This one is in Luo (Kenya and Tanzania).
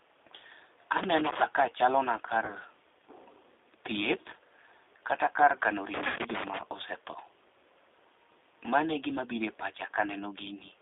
Aneno ka ka chalo na kar thieth kata kar kano ringre joma osetho. Mane gima bire pacha kaneno gini